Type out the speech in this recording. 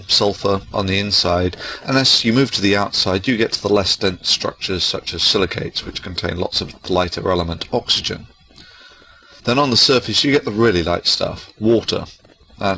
sulfur, on the inside, and as you move to the outside you get to the less dense structures such as silicates which contain lots of the lighter element, oxygen. Then on the surface you get the really light stuff, water, that's